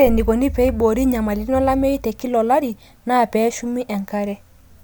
eneikoni pee eiboori enyamalitin olameyu te kila olari naa pee eshumi enkare